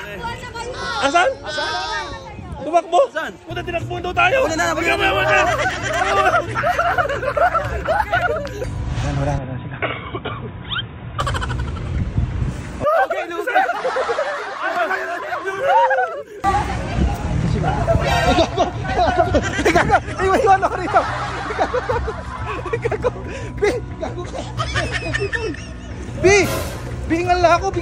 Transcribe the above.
Asan? Asan? Tumakbo? Saan? Puta, tinakbuhan daw tayo! Wala na, wala na! Wala na! Wala na, wala na sila. Okay, loser! Ikaw! Ikaw! Iwan ko rito! Ikaw! Gago ka. Bi! Bihingan lang ako,